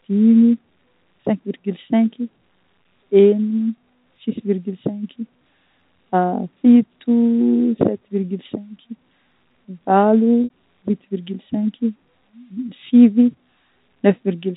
dimy, cinq virgule cinq, enigna, six virgule cinq, fito, sept virgule cinq, valo, huit virgule cinq, sivy, neuf virgule